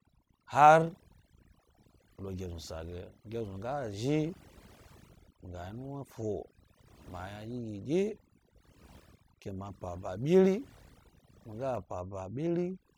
hari lo gesnu sa ge, geznu ga imi, mi ga nuwna fu, ma ynadyidyi syi ke map aba biri mi ga ba biru